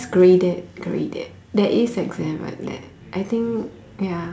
graded graded there is exam like that I think ya